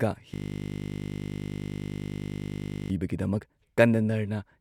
ꯄꯤꯕꯒꯤꯗꯃꯛ ꯀꯟꯅꯅꯔꯅ